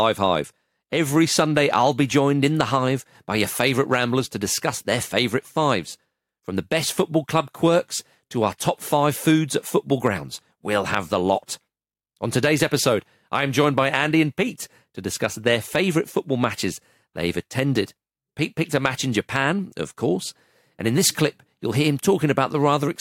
Five Hive. Every Sunday, I'll be joined in the hive by your favourite ramblers to discuss their favourite fives. From the best football club quirks to our top five foods at football grounds, we'll have the lot. On today's episode, I am joined by Andy and Pete to discuss their favourite football matches they've attended. Pete picked a match in Japan, of course, and in this clip, you'll hear him talking about the rather